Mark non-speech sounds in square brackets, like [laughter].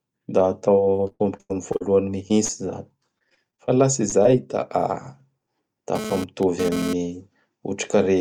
[noise] Da atao, atomboky am voalohany mihintsy izany fa laha tsy izay da fa aha da fa mitovy amin'ny otrik'arety